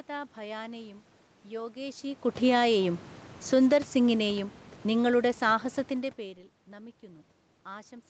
ഭയാനെയും യോഗേശി കുഠിയായെയും സുന്ദർ സിംഗിനെയും നിങ്ങളുടെ സാഹസത്തിന്റെ പേരില്‍ നമിക്കുന്നു, ആശംസിക്കുന്നു.